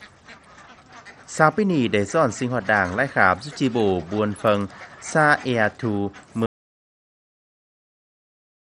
Sao Pini để dọn sinh hoạt đảng lại khám giúp chi bổ buôn phần Sa Ea Thu, Mương Ibrahim